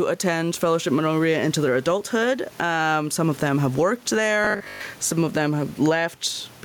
attend Fellowship Monrovia into their adulthood. Um, some of them have worked there. Some of them have left